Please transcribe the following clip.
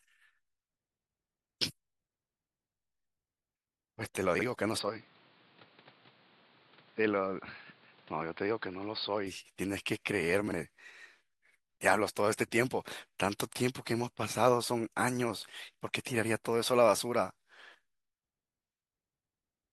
Pues te lo digo que no soy. Te lo... No, yo te digo que no lo soy. Tienes que creerme. Diablos, todo este tiempo, tanto tiempo que hemos pasado, son años. ¿Por qué tiraría todo eso a la basura?